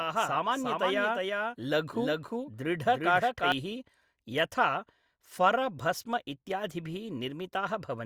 सामान्यतया लघु, दृढकाष्ठैः, यथा फर भस्म इत्यादिभिः निर्मिताः भवन्ति